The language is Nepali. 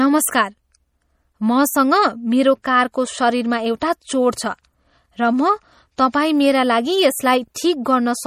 नमस्कार! मसँग मेरो कारको शरीरमा एउटा चोट छ, र म तपाईँ मेरा लागि यसलाई ठिक गर्न